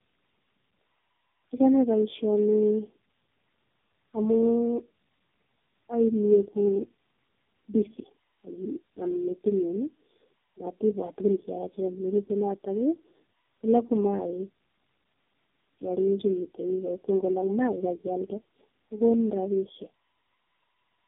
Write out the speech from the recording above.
Achome boishoni amu oin iegu busy[sc] aki meting'ung, matibwat tuguk cheyachen. nerubei notok i kologu mayaik tiong'uchuto mi yu ko nkolok mayaik akialde kokonin rapiishek.